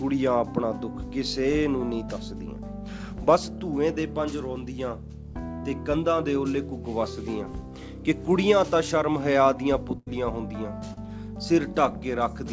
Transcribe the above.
ਕੁੜੀਆਂ ਆਪਣਾ ਦੁੱਖ ਕਿਸੇ ਨੂੰ ਨਹੀਂ ਦੱਸਦੀਆਂ ਬਸ ਧੂਏ ਦੇ ਪੰਜ ਰੋਂਦੀਆਂ ਤੇ ਕੰਧਾਂ ਦੇ ਉੱਲੇ ਕੁੱਕ ਵੱਸਦੀਆਂ ਕਿ ਕੁੜੀਆਂ ਤਾਂ ਸ਼ਰਮ ਹਿਆ ਦੀਆਂ ਪੁਤਲੀਆਂ ਹੁੰਦੀਆਂ ਸਿਰ ਢੱਕ ਕੇ ਰੱਖਦੀਆਂ